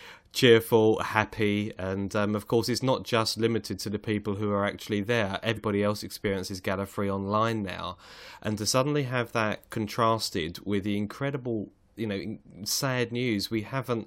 cheerful, happy, and um, of course, it's not just limited to the people who are actually there. Everybody else experiences Gallifrey online now, and to suddenly have that contrasted with the incredible you know, sad news. We haven't